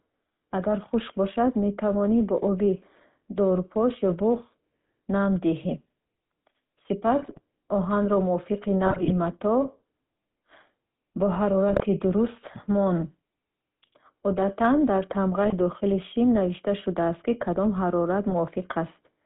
Агар хушк бошад, метавонӣ бо оби дорупош ё буғ нам диҳӣ. Сипас, оҳанро мувофиқи навъи матоъ ба ҳарорати дуруст мон. Одатан дар тамғаи дохили шим навишта шудааст, ки кадом ҳарорат мувофиқ аст.